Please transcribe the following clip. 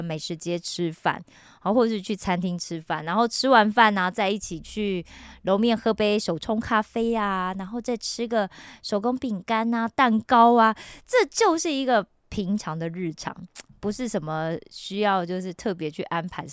美食街吃饭，然后或者是去餐厅吃饭，然后吃完饭呢，在一起去楼面喝杯手冲咖啡呀，然后再吃个手工饼干啊、蛋糕啊，这就是一个。平常的日常，不是什么需要就是特别去安排